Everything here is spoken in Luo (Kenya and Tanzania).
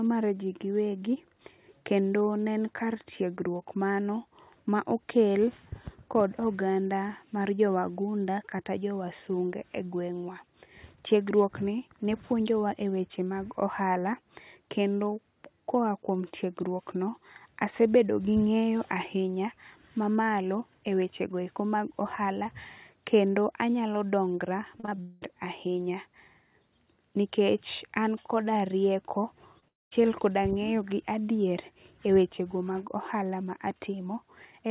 mar ji giwegi. Kendo ne en kar tiegruok mano ma okel kod oganda mar jo wagunda kata jo wasunge e gweng'wa. Tiegruok ni ne puonjowa e weche mag ohala kendo koa kuom tuegruok no asebedo gi ng'eyo ahinya mamalo e weche go eko mag ohala. Kendo anyalo dongra maber ahinya. Nikech an koda rieko achiel kod ng'eyo gi adier e weche go mag ohala ma atimo e